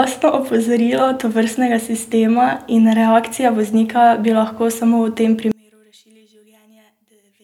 Glasno opozorilo tovrstnega sistema in reakcija voznika bi lahko samo v tem primeru rešili življenje